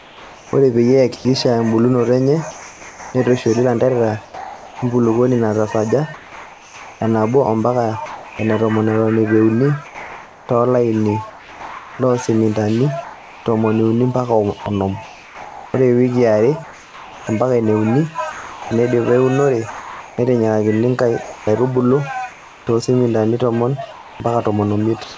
Ore peyie eihakikishai embulunoto enye ,neitushuli ilanterera wenkulupuoni tesajata enabo ompaka enetomo eton eitu euni tolaini loo sentimitani tomoni uni ompaka onom. Ore ewikii eare ompaka ene uni teneidipi eunore, neitinyikakini nkaitubulo too sentimitani tomon ompaka tomon omiet.